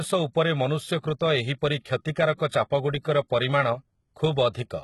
ଉପରେ ମନୁଷ୍ୟକୃତ ଏହିପରି କ୍ଷତିକାରକ ଚାପଗୁଡ଼ିକର ପରିମାଣ ଖୁବ୍ ଅଧିକ ।